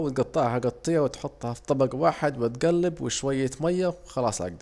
وتجطعها تجطيع وتجلب وشوية مايه وخلاص على اكده